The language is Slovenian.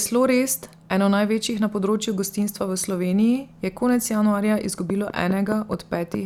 Slorest, eno največjih na področju gostinstva v Sloveniji, je konec januarja izgubilo enega od petih